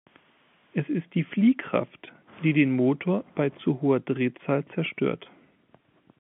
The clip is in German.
Es ist die Fliehkraft, die den Motor bei zu hoher Drehzahl zerstört.